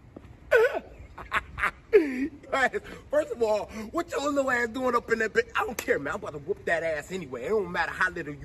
ass. First of all, what your little ass doing up in that bed? I don't care, man. I'm about to whoop that ass anyway. It don't matter how little